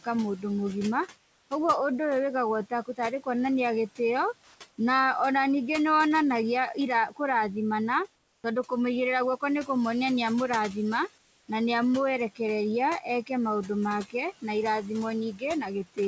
mũndũ mũgima, koguo ũndũ ũyũ wĩkagwo tarĩ kuonania gĩtĩo na o na ningĩ nĩwonanagia kũrathimana tondũ kũmũigĩrĩra guoko nĩkuonania nĩamũrathima na nĩamũerekereria eke maũndũ make na irathimo nyingĩ na gĩtĩo.